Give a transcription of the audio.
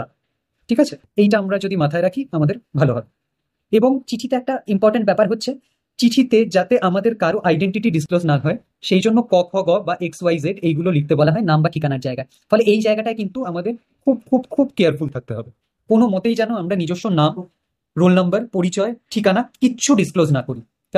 ঠিক আছে এইটা আমরা যদি মাথায় রাখি আমাদের ভালো হবে এবং চিঠিতে একটা ইম্পর্টেন্ট ব্যাপার হচ্ছে চিঠিতে যাতে আমাদের কারো আইডেন্টিটি ডিসক্লোজ না হয় সেই জন্য ক খ গ বা এক্স ওয়াই জেড এইগুলো লিখতে বলা হয় নাম বা ঠিকানার জায়গায় ফলে এই জায়গাটায় কিন্তু আমাদের খুব খুব খুব কেয়ারফুল থাকতে হবে কোনো মতেই যেন আমরা নিজস্ব নাম রোল নাম্বার পরিচয় ঠিকানা কিচ্ছু ডিসক্লোজ না করি